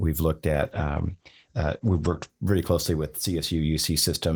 We've looked at um, uh, we've worked really closely with CSU UC systems